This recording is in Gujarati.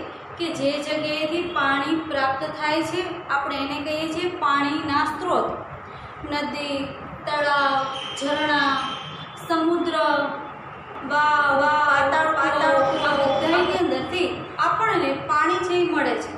કે જે જગ્યાએથી પાણી પ્રાપ્ત થાય છે આપણે એને કહીએ છીએ પાણીના સ્ત્રોત નદી તળાવ ઝરણા સમુદ્ર વાવ પાતાળ કૂવાઓ આ બધાની અંદરથી આપણને પાણી જે મળે છે